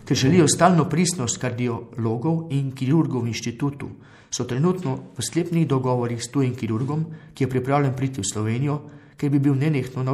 Ker želijo stalno pristnost kardiologov in kirurgov v inštitutu, so trenutno v sklepnih dogovorih s tujim kirurgom, ki je pripravljen priti v Slovenijo, kjer bi bil nenehno